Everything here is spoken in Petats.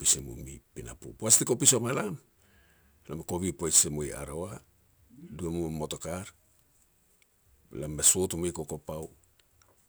kopis i mum i pinapo. Poaj ti kopis wama lam, be lam kovi poij si mui Arawa, lu e mum a motokar, be lam me sot u mui Kokopau,